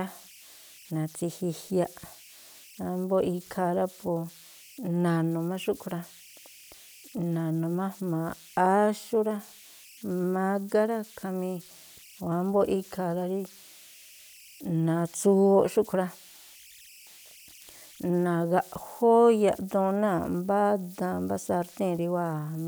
rá, na̱tsijijiaꞌ, wámbóꞌ ikhaa rá po na̱nu̱ má xúꞌkhui̱ rá, na̱nu̱ má jma̱a áxú rá, mágá rá, khamí wámbóꞌ ikhaa rá rí, na̱tsuwooꞌ xúꞌkhui̱ rá, na̱gaꞌjóó yaꞌduun náa̱ꞌ mbá daan, mbá sartíi̱n rí wáa̱